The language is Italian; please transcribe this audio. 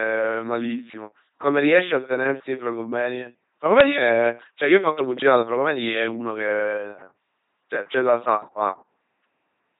vede malissimo. Come riesce a tenersi Fragomeni? Fragomeni è... Cioè, io ho fatto bugiato, Fragomeni è uno che... Cioè, ce la sa, va.